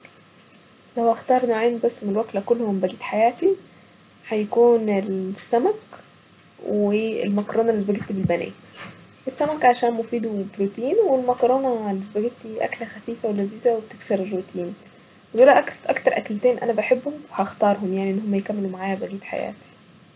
راح افضل البحر ولا الجبل لا هختار البحر عشان البحر دايما هادي وبيديني احساس كده بالحرية والانطلاق واحساس الراحة انه الانسان يكون واخده كده ده غير ان البحر بصراحة بيغير المود وبيشفي من امراض كتيرة يعني امراض كتيرة لو نزلنا بحر الواحد يرجع زي الفل.